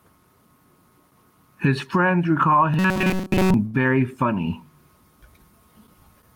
His friends recall him as being very funny.